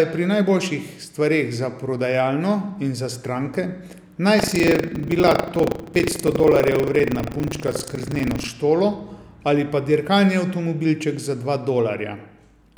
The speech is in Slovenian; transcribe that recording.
je pri najboljših stvareh za prodajalno in za stranke, najsi je bila to petsto dolarjev vredna punčka s krzneno štolo ali pa dirkalni avtomobilček za dva dolarja.